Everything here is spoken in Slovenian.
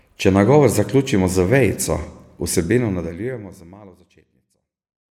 Če nagovor zaključimo z vejico, vsebino nadaljujemo z malo začetnico.